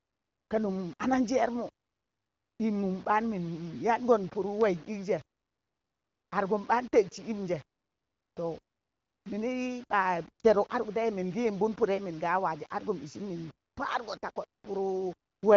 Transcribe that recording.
kanụm ananjẹẹrmụ ịmụm baan mịn yaangọn pụrụ waịz ịk zẹ adgụm baan tẹsị ịm je to mịnị ɓa tẹdụk adụk tẹịzẹ mịn gị yịmbụn pụdẹị mịn gaa wazẹ adgụn ịsịn mịn padgọ ta kọt pụrụụ waịz